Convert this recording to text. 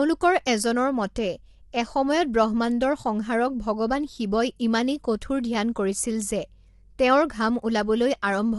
তেওঁলোকৰ এজনৰ মতে, এসময়ত ব্ৰহ্মাণ্ডৰ সংহাৰক ভগৱান শিৱই ইমানেই কঠোৰ ধ্যান কৰিছিল যে তেওঁৰ ঘাম ওলাবলৈ আৰম্ভ